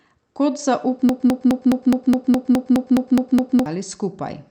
Kot zaupno tičali skupaj.